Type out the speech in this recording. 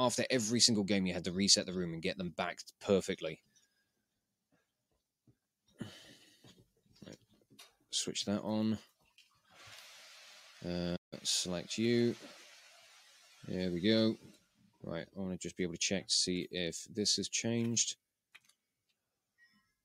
after every single game, you had to reset the room and get them back perfectly. Right. Switch that on. Uh, select you. There we go. Right, I want to just be able to check to see if this has changed.